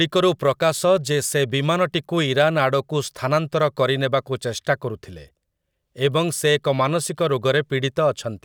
ପ୍ରକାଶ ଯେ ସେ ବିମାନଟିକୁ ଇରାନ ଆଡ଼କୁ ସ୍ଥାନାନ୍ତର କରିନେବାକୁ ଚେଷ୍ଟା କରୁଥିଲେ ଏବଂ ସେ ଏକ ମାନସିକ ରୋଗରେ ପୀଡ଼ିତ ଅଛନ୍ତି ।